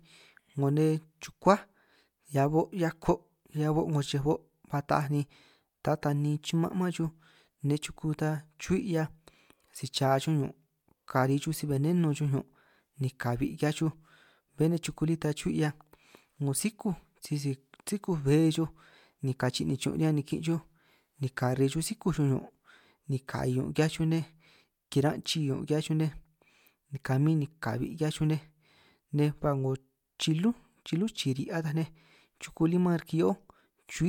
'ngo nej chukuáj hia bo' hiako' hiaj bo' 'ngoj chej bo', ba taaj ni ta tani chuman' man xuj nej chuku ta chu'bi' 'hiaj, si cha chuj ñun' si kari xuj si benenu xuj ñun' ni ka'bi' ki'hiaj xuj, bé nej chuku lí ta chu'bi' 'hiaj 'ngo sikúj sisi sikúj bbe xuj, ni kachin' nichun' riñan nikin xuj ni kari xuj sikúj xuj ñun' ni kai ñun' ki'hiaj xuj nej, kiran' chii ñun' ki'hiaj xuj nej ni kamin ni kabi' ki'hiaj xuj nej, nej ba 'ngo chilú chilú chiri' ataj nej chuku lí man riki hio'ó chu'bi